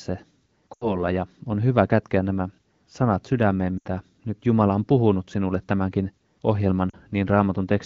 koolla ja on hyvä kätkeä nämä sanat sydämeen, mitä nyt Jumala on puhunut sinulle tämänkin ohjelman niin raamatun tekstin